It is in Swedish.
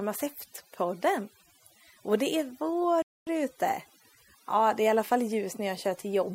Farmaceutpodden. Och det är vår ute! Ja, det är i alla fall ljust när jag kör till